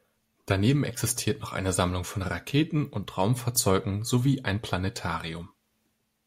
Daneben existiert noch eine Sammlung von Raketen und Raumfahrzeugen sowie ein Planetarium.